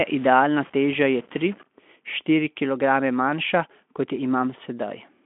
idealna teža je tri, štiri kilograme manjša, kot jo imam sedaj.